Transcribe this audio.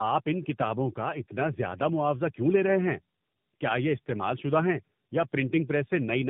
آپ ان کتابوں کا اتنا زیادہ معاوضہ کیوں لے رہے ہیں؟ کیا یہ استعمال شدہ ہیں یا پرنٹنگ پریس سے نئی